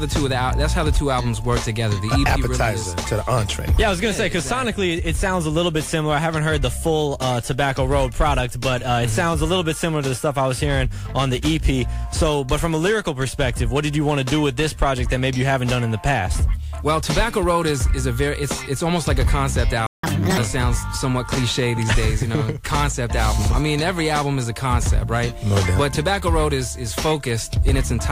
the two of the al- that's how the two albums work together. The EP appetizer really to the entree. Yeah, I was gonna say because exactly. sonically it sounds a little bit similar. I haven't heard the full uh, Tobacco Road product, but uh, it mm-hmm. sounds a little bit similar to the stuff I was hearing on the EP. So, but from a lyrical perspective, what did you want to do with this project that maybe you haven't done in the past? Well, Tobacco Road is is a very it's it's almost like a concept album. I know that uh-huh. sounds somewhat cliche these days, you know, concept album. I mean, every album is a concept, right? No doubt. But Tobacco Road is is focused in its